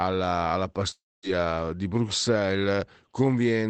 alla, alla pastoia di Bruxelles conviene